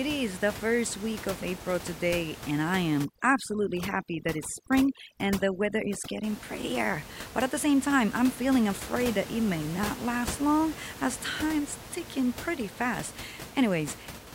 is the first week of April today, and I am absolutely happy that it's spring and the weather is getting prettier. But at the same time, I'm feeling afraid that it may not last long as time's ticking pretty fast. Anyways,